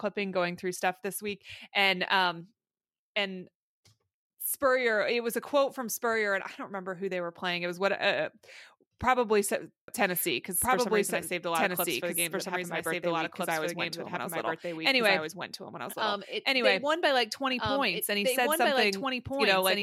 clipping going through stuff this week, and um, and Spurrier. It was a quote from Spurrier, and I don't remember who they were playing. It was what uh, probably Tennessee, because for some reason I saved a lot of clips for the game that happened my birthday week because I always went to them when I was little. Anyway, um, it they won by like twenty points, and he said something, you know, like,